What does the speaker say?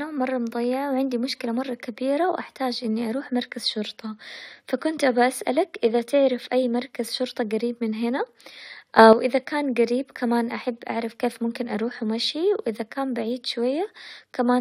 مرة مضيعة وعندي مشكلة مرة كبيرة وأحتاج إني اروح مركز شرطة، فكنت أبا أسألك اذا تعرف اي مركز شرطة قريب من هنا، وإذا كان قريب كمان أحب أعرف كيف ممكن أروحه مشي؟ واذا كان بعيد شوية كمان